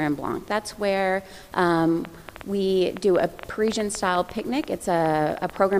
in Blanc. That's where um, we do a Parisian style picnic. It's a, a, program